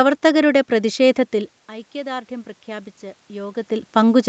പ്രവർത്തകരുടെ പ്രതിഷേധത്തിൽ ഐക്യദാർഢ്യം പ്രഖ്യാപിച്ച് യോഗത്തിൽ പങ്കു